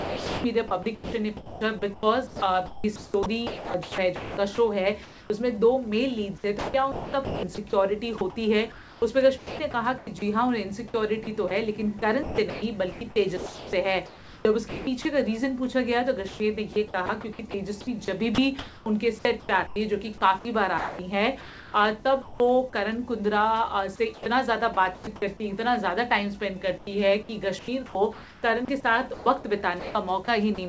से एक media publication ने पूछा बिकॉज uh, ये स्टोरी uh, जो है जो उनका शो है उसमें दो मेल लीड्स है तो क्या उन्हें कभी इनसिक्योरिटी होती है उस पर कश्मीर ने कहा कि जी हाँ उन्हें इनसिक्योरिटी तो है लेकिन करण से नहीं बल्कि तेजस्वी से है जब उसके पीछे का रीज़न पूछा गया तो कश्मीर ने यह कहा क्योंकि तेजस्वी जब भी उनके सेट पे आती है जो कि काफ़ी बार आती हैं uh, तब वो करण कुंद्रा से इतना ज़्यादा बातचीत करती है इतना ज़्यादा टाइम स्पेंड करती है कि कश्मीर को करण के साथ वक्त बिताने का मौका ही नहीं